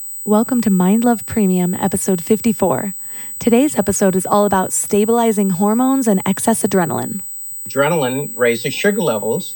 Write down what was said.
Welcome to Mind Love Premium, episode 54. Today's episode is all about stabilizing hormones and excess adrenaline. Adrenaline raises sugar levels,